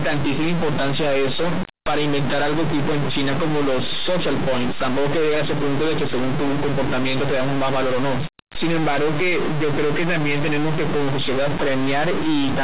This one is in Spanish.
tantísima importancia a eso. para inventar algo tipo en China como los social points. Tampoco quiero llegar a ese punto de que según tu comportamiento te damos más valor o no sin embargo, que yo creo que también tenemos que como sociedad premiar y